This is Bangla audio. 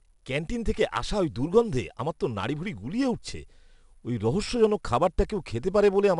ক্যান্টিন থেকে আসা ওই দুর্গন্ধে আমার তো নাড়িভুড়ি গুলিয়ে উঠছে! ওই রহস্যজনক খাবারটা কেউ খেতে পারে বলে